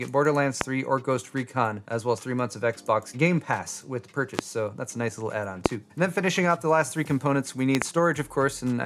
get Borderlands 3 or Ghost Recon, as well as three months of Xbox Game Pass with purchase. So that's a nice little add-on too. And then finishing off the last three components, we need storage, of course, and I